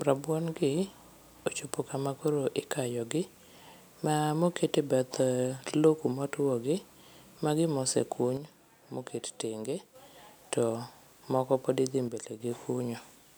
rabuongi ochopo kama koro ikayogi ma mokete bath lo kumotwoni magi mosekuny moket tenge to moko pod idhi mbele gi kunyo.